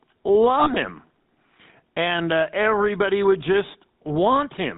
love him and uh, everybody would just want him.